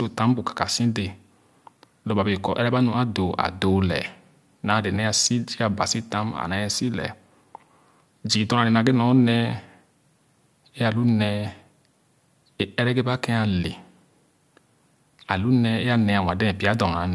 la tam bu kaka si dɛɛ lo ba bee kɔ ɛrɛ ba nu a doo a doo lɛɛ naa le nee a si aba si tam a nee si lɛɛ zü dorma nee naghe nor nee e alu nee e ɛgere ba ken ale alu nee a nee anwa dee pya dorna nee e alu